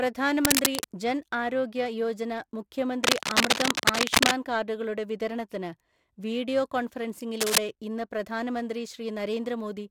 പ്രധാനമന്ത്രി ജന് ആരോഗ്യ യോജന മുഖ്യമന്ത്രി അമൃതം ആയുഷ്മാന്‍ കാര്ഡുകളുടെ വിതരണത്തിന് വീഡിയോ കോണ്ഫറന്സിംഗിലൂടെ ഇന്ന് പ്രധാനമന്ത്രി ശ്രീ നരേന്ദ്ര മോദി